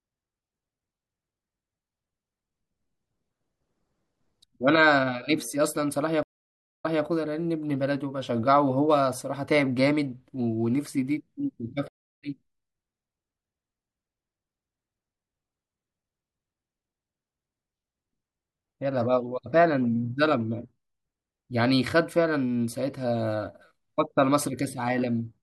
وانا نفسي اصلا صلاح ياخدها لان ابن بلده بشجعه وهو صراحه تعب جامد ونفسي دي تكون مكافاه ليه يلا بقى هو فعلا اتظلم يعني خد فعلا ساعتها حتى لمصر كأس عالم